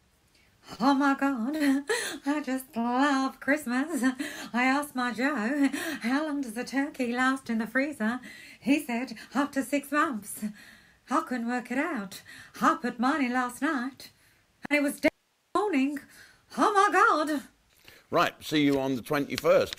Oh my God, I just love Christmas. I asked my Joe, how long does the turkey last in the freezer? He said, up to six months. I couldn't work it out. I put money last night and it was dead morning. Oh my God. Right, see you on the 21st